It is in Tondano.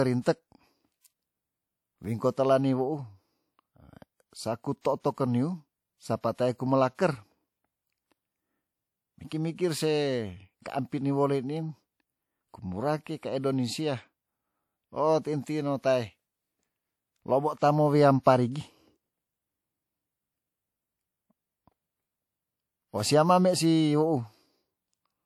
rintek wingko tela ni wou saku toto ken niu sapa tae kumelaker miki mikir se kaampit ni wolei niim kumura ke keedoni sia oh tiin tiin no tae lobo tamo wiam parigi oh sia mame si weu